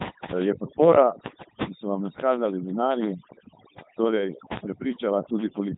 Je podpora, ki so vam jo izkazali vinarji, torej prepričala tudi